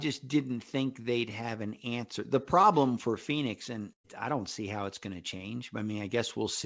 just didn't think they'd have an answer. The problem for Phoenix, and it, I don't see how it's going to change. I mean, I guess we'll